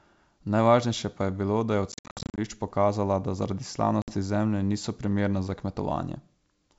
Najvažnejše pa je bilo, da je ocena zemljišč pokazala, da zaradi slanosti zemlje niso primerna za kmetovanje.